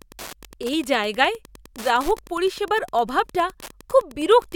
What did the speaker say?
এই জায়গায় গ্রাহক পরিষেবার অভাবটা খুব বিরক্তিকর!